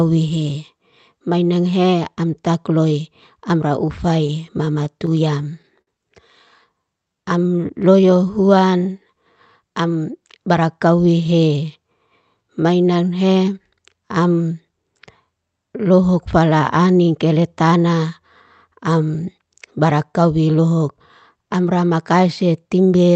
kawihe. Mainanghe, am takloy amra ufay mamatuyam. Am loyo huan, am barakawihe. Mainanghe, am lohok falaaning keletana. Am barakawi lohok. Am ramakayse timbil